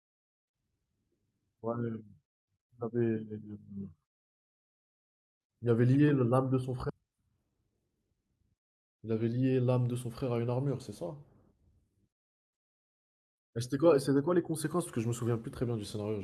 Ouais, il avait, il avait lié l'âme de son frère Il avait lié l'âme de son frère à une armure, c'est ça? Et c'était quoi, c'était quoi les conséquences? Parce que je me souviens plus très bien du scénario.